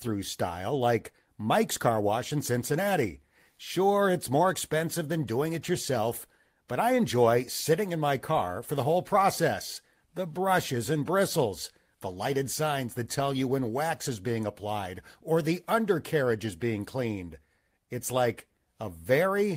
through style, like Mike's Car Wash in Cincinnati. Sure, it's more expensive than doing it yourself, but I enjoy sitting in my car for the whole process the brushes and bristles the lighted signs that tell you when wax is being applied or the undercarriage is being cleaned. It's like a very,